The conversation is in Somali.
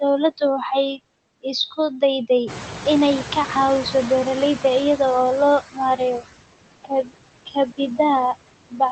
Dawladdu waxay isku dayday inay ka caawiso beeralayda iyada oo loo marayo kabidda